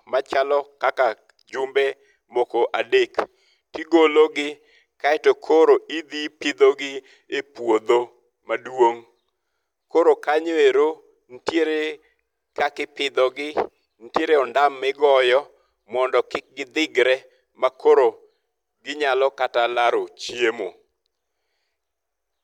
machalo kaka jumbe moko adek tigologi kaeto koro idhi pidhogi e puodho maduong'. Koro kanyoero nitiere kaka ipidhogi. Nitiere ondam migoyo mondo kik gidhigre makoro ginyalo kata laro chiemo.